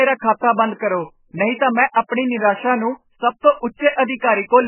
ਮੇਰਾ ਖਾਤਾ ਬੰਦ ਕਰੋ, ਨਹੀਂ ਤਾਂ ਮੈਂ ਆਪਣੀ ਨਿਰਾਸ਼ਾ ਨੂੰ ਸਭ ਤੋਂ ਉੱਚੇ ਅਧਿਕਾਰੀ ਕੋਲ